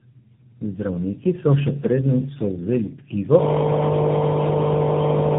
Zdravniki so, še preden so vzeli tkivo,